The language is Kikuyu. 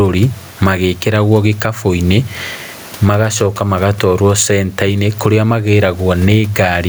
mũrũri magĩkĩragwo gĩkabũ-inĩ, magacoka magatwarwo centa-inĩ kũrĩa magĩragwo nĩ ngari,